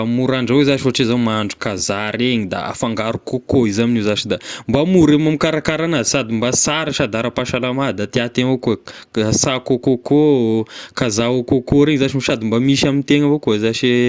mora handrahoy zashy ohatry zao mahandro kazà regny da afangaro coco izy ame io zashy, da mba mora mo mikarakara anazy sady mba sara sady aram-pahasalama da tia tegna koa, k- sako au kôkô, kazà au kôkô regny zashy sady mba misy ame tegna avao koa zashy e